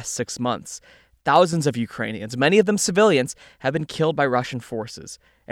six months. Thousands of Ukrainians, many of them civilians, have been killed by Russian forces,